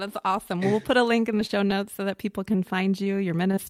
that's awesome. We'll put a link in the show notes so that people can find you, your